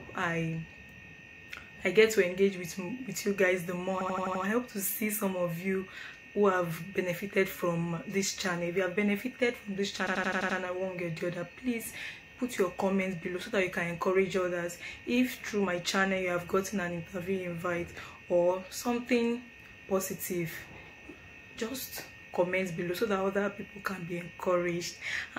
i i get to engage with with you guys the more i hope to see some of you who have benefited from this channel if you have benefited from this channel one get the other please put your comments below so that you can encourage others if through my channel you have gotten an interview invite or something positive just comments below so that other people can be encouraged